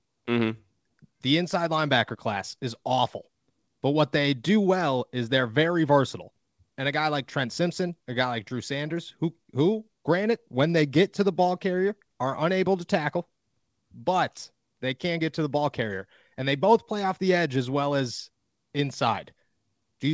it. Mm-hmm. The inside linebacker class is awful, but what they do well is they're very versatile. And a guy like Trent Simpson, a guy like Drew Sanders, who who, granted, when they get to the ball carrier, are unable to tackle, but they can get to the ball carrier, and they both play off the edge as well as inside. Do you